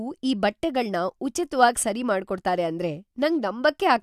ಈ ಬಟ್ಟೆಗಳ್ನ ಉಚಿತ್ವಾಗ್ ಸರಿ ಮಾಡ್ಕೊಡ್ತಾರೆ ಅಂದ್ರೆ ನಂಗ್ ನಂಬಕ್ಕೇ